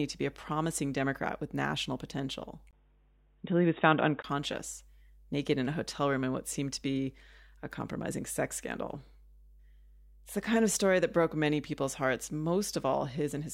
to be a promising Democrat with national potential. Until he was found unconscious, naked in a hotel room in what seemed to be a compromising sex scandal. It's the kind of story that broke many people's hearts, most of all his and his